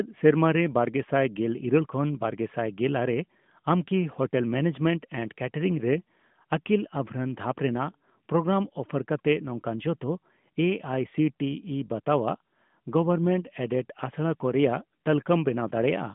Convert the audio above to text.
ᱥᱮᱨᱢᱟᱨᱮ ᱵᱟᱨᱜᱮᱥᱟᱭ ᱜᱮᱞ ᱤᱨᱟᱹᱞ ᱠᱷᱚᱱ ᱵᱟᱨᱜᱮᱥᱟᱭ ᱜᱮᱞᱟᱨᱮ ᱟᱢᱠᱤ ᱦᱳᱴᱮᱞ ᱢᱮᱱᱮᱡᱢᱮᱱᱴ ᱮᱱᱰ ᱠᱮᱴᱮᱨᱤᱝ ᱨᱮ ᱟᱹᱠᱤᱞ ᱟᱵᱷᱨᱟᱱ ᱫᱷᱟᱯ ᱨᱮᱱᱟᱜ ᱯᱨᱳᱜᱨᱟᱢ ᱚᱯᱷᱟᱨ ᱠᱟᱛᱮ ᱱᱚᱝᱠᱟᱱ ᱡᱷᱚᱛᱚ A I C T E ᱵᱟᱛᱟᱣᱟᱜ ᱜᱚᱵᱷᱚᱨᱢᱮᱱᱴᱼᱮᱰᱮᱰ ᱟᱥᱲᱟᱠᱚ ᱨᱮᱭᱟᱜ ᱛᱟᱞᱠᱟᱹᱢ ᱵᱮᱱᱟᱣ ᱫᱟᱲᱮᱭᱟᱜᱼᱟ